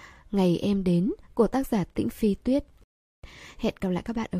Ngày em đến của tác giả Tĩnh Phi Tuyết. Hẹn gặp lại các bạn ở